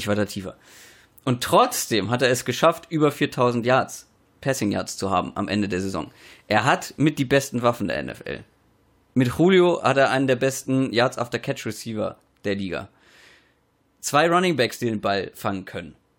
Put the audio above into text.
weiter tiefer. Und trotzdem hat er es geschafft, über 4000 Yards, Passing Yards zu haben am Ende der Saison. Er hat mit die besten Waffen der NFL. Mit Julio hat er einen der besten Yards after Catch Receiver der Liga. Zwei Running Backs, die den Ball fangen können